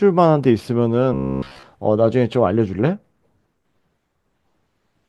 만한 데 있으면은, 어, 나중에 좀 알려줄래?